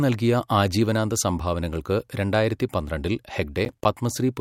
നൽകിയ ആജീവനാന്ത സംഭാവനകൾക്ക് രണ്ടായിരത്തി പന്ത്രണ്ടിൽ ഹെഗ്ഡെ പത്മശ്രീ